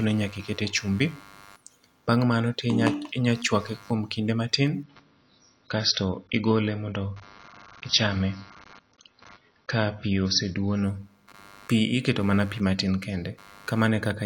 ni nyaka ikete chumbi. Bang' mano to inya chwake kuom kinde matin, kasto igole mondo ichame ka pi oseduono. Pi iketo mana pi matin kende. Kamano e kaka